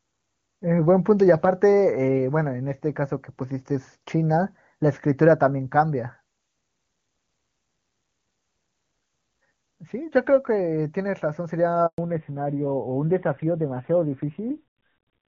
Eh, buen punto, y aparte, eh, bueno, en este caso que pusiste es China, la escritura también cambia. Sí, yo creo que tienes razón, sería un escenario o un desafío demasiado difícil,